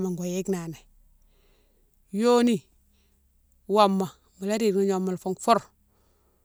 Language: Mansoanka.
wo yike nani, yoni woma ala rike gnoma fo foure